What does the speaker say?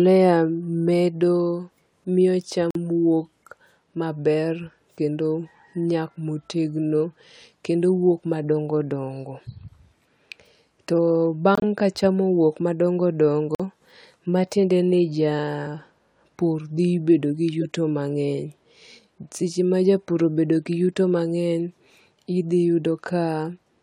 mbolea medo miyo cham wuok maber kendo nyak motegno kendo wuok madongo dongo. To bang' ka cham owuok madongo dongo matiende ni japur dhi bedo gi yuto mang'eny. Seche ma japur obedo gi yuto mang'eny, idhi yudo ka